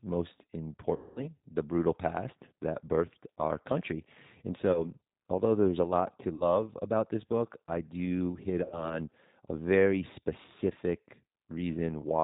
most importantly, the brutal past that birthed our country. And so, although there's a lot to love about this book, I do hit on a very specific reason